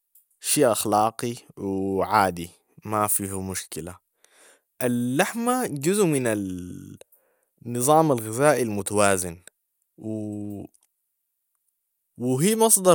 شي أخلاقي و عادي ما فيو مشكلة اللحمة جزء من النظام الغذائي المتوازن و هي مصدر